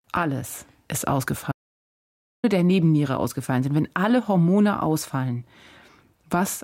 Alles ist ausgefallen. der Nebenniere ausgefallen sind, wenn alle Hormone ausfallen, was